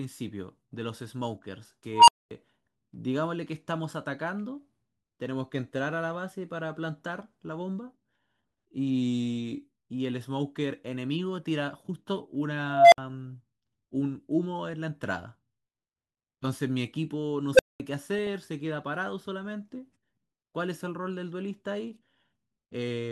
principio de los smokers, que digámosle que estamos atacando, tenemos que entrar a la base para plantar la bomba y, y el smoker enemigo tira justo una, mm, un humo en la entrada. Entonces mi equipo no qué hacer, se queda parado solamente. ¿Cuál es el rol del duelista ahí? eh,